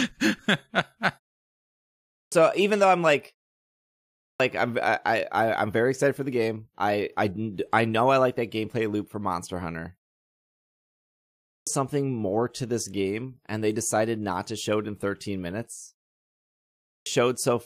so even though I'm like, like, I'm I, I I'm very excited for the game. I I I know I like that gameplay loop for Monster Hunter. is something more to this game, and they decided not to show it in 13 minutes, showed so